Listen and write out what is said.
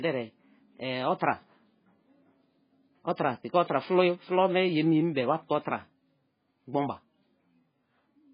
otra, otra, piki otra, flo, flo me emi be-e wa piki otra gbon ba,